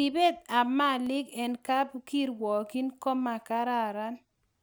Repet ab malik eng kapkirwogiin komakararan